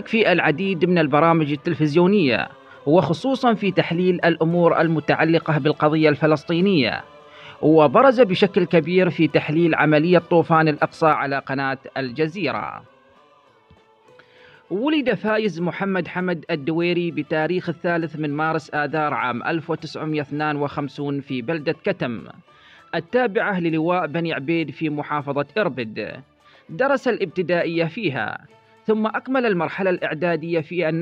في العديد من البرامج التلفزيونية وخصوصا في تحليل الأمور المتعلقة بالقضية الفلسطينية وبرز بشكل كبير في تحليل عملية طوفان الأقصى على قناة الجزيرة ولد فايز محمد حمد الدويري بتاريخ الثالث من مارس آذار عام 1952 في بلدة كتم التابعة للواء بني عبيد في محافظة إربد درس الابتدائية فيها ثم أكمل المرحلة الإعدادية في